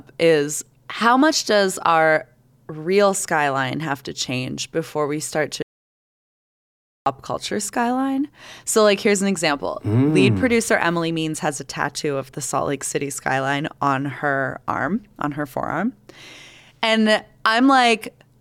is how much does our real skyline have to change before we start to pop culture skyline. So, like, here's an example. Mm. Lead hmm. producer Emily Means has a tattoo of the Salt Lake City skyline on her arm, on her forearm. And I'm like,